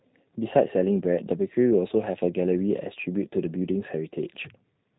besides selling bread the bakery will also have A gallery as A tribute to the building's heritage